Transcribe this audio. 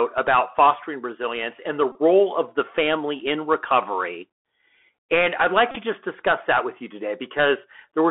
about fostering resilience and the role of the family in recovery. And I'd like to just discuss that with you today because there were